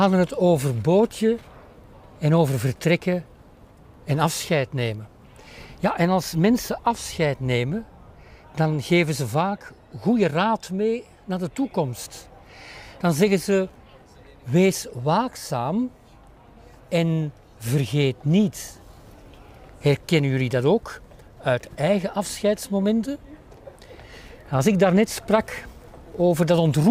hadden het over bootje en over vertrekken en afscheid nemen. Ja, en als mensen afscheid nemen, dan geven ze vaak goede raad mee naar de toekomst dan zeggen ze: wees waakzaam en vergeet niet. Herkennen jullie dat ook uit eigen afscheidsmomenten? Als ik daarnet sprak over dat